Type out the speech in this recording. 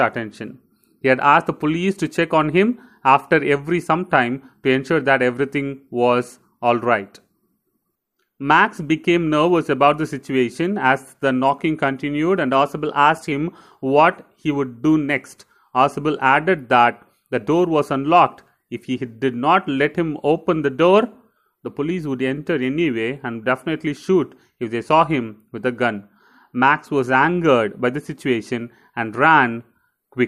attention. He had asked the police to check on him after every some time to ensure that everything was all right. Max became nervous about the situation as the knocking continued and Ausable asked him what he would do next. Ausable added that the door was unlocked if he did not let him open the door, the police would enter anyway and definitely shoot if they saw him with a gun. Max was angered by the situation and ran